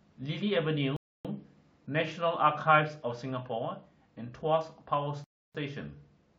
Lily Avenue National Archives of Singapore and Tuas Power Station